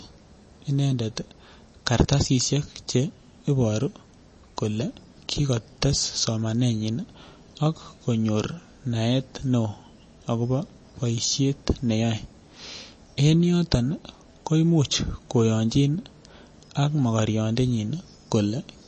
inendet kartasisiek che iburu kole kikotes inendet somanenyin ak konyor naet neo akopo boisiet neyoe en yoton ii koimuch koyonjin ak mokoriandenyin kole